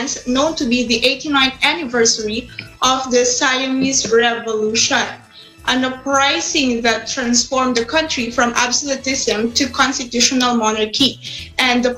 known to be the 89th anniversary of the Siamese Revolution, an uprising that transformed the country from absolutism to constitutional monarchy, and the